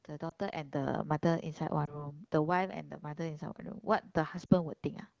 the daughter and the mother inside one room the wife and the mother inside one room what the husband will think uh